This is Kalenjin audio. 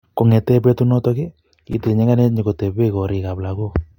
kongete petunoto, kitil nyikanet nyikotepe korikap lagoik